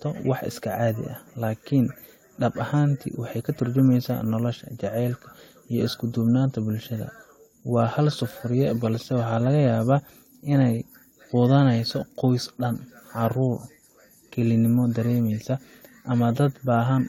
wax iska caadi ah, laakiin dhab ahaantii waxay ka turjumaysaa nolosha, jacaylka, iyo isku duubnida bulshada. Waa hal sufuria, balse waxaa laga yaabaa inay quudinayso qoys dhan, caruur kelinimo dareemaysa, ama dad baahan